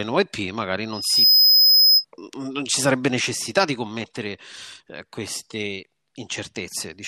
nuove IP, magari non, si, non ci sarebbe necessità di commettere eh, queste incertezze,